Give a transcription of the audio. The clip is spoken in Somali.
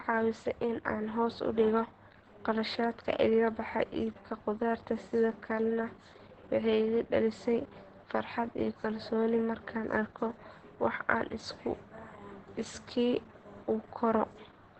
caawisay in aan hoos u dhigo qarashaadka iiga baxa iibka khudradda sidoo kalena waxay igu dhalisay farxad iyo kalsooni markaan arko wax aan iskii u koro.